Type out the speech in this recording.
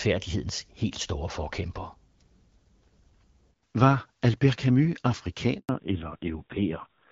retfærdighedens helt store forkæmpere. Var Albert Camus afrikaner eller europæer?